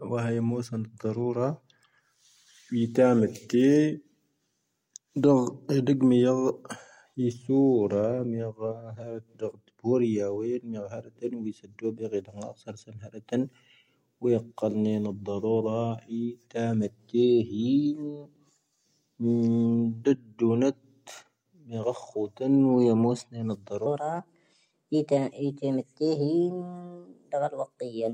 ⵡⴰ ⵢⴰⵎoⵙⵏ ⵏⵜⴰⵔⵓⵔⴰ. ⵢⵉⵜⴰⵎⴻⵜⵜⴻ. ⴷⴰⵇⴻ ⴷⵉⴳⵎⵉ ⵢⴰⵡⵉⵙⵓⵔⴰ. ⵎⵉⵢⴰⴳⵀⴰⵀⴰⴷ ⴷⴰⵇⴻ pⵓⵔⵢⴰ ⵡⴰⵉⵔ ⵎⵉⵢⴰⴳⵀⴰⵀⴰⴷ. ⵡⴰ ⵉⵙⴰⴷⴷⵓ ⴱⴳⵀⴻ ⴷⵓⵏⴳⴰ ⴰⵙⴰⵔ ⵙⴰⵎⵀⴰⵔⴻⵜⴰⵏ. ⵡⴰ ⵢⴰⴽⵇⴰⵍ ⵏⴻⵏⴻ ⵏⵜⴰⵔⵓⵔⴰ. ⵢⵉⵜⴰⵎⴻⵜⵜⴻ ⵀⴻⴻⵏ. ⵏⴷⴻ ⴷⵓⵏⴻⵜ. ⵎⵉⵢⴰⴳⵀⴰⴽⴽoⵜⴰⵏ. ⵡⴰ ⵢⴰⵎoⵙⵏ ⵏⴻⵏⴻ ⵏⵜⴰⵔⵓⵔⴰ. ⵢⵉⵜⴰⵎⴻⵜⵜⴻ ⵀⴻⴻⵏ. ⴷⴰⵡⴰⵔ ⵡⴰⵇⵜⵉⵢⴰⵏ.